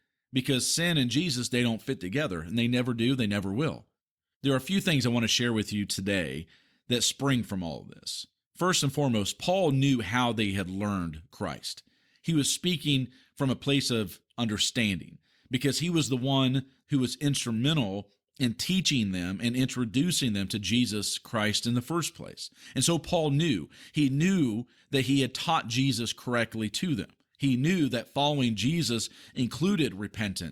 because sin and Jesus, they don't fit together and they never do, they never will. There are a few things I want to share with you today that spring from all of this. First and foremost, Paul knew how they had learned Christ. He was speaking from a place of understanding because he was the one who was instrumental in teaching them and introducing them to Jesus Christ in the first place. And so Paul knew, he knew that he had taught Jesus correctly to them. He knew that following Jesus included repentance